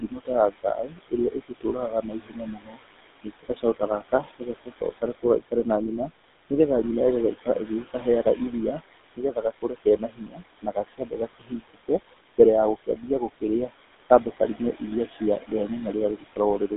mĩrimũ ta ya ngaĩ, ĩrĩa ĩngĩtũraga na ihenya mũno. Ningĩ gacaũ ta gaka, nĩgakĩrekagwo karekwo gaikare na nyina, nĩgetha nyina igagĩikara ĩgĩkaheaga iria nĩgetha gakũre ke na hinya, na gakĩambe gakĩhingũke, mbere ya gũkĩambia gũkĩrĩa, kambe karĩnyue iria cia, ria nyina rĩrĩa rĩgĩkoragwo rĩ